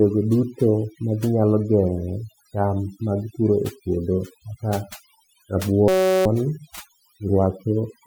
go duto maginyalo geng'o cham magipuro e puodho kaka rabuon, ngwacho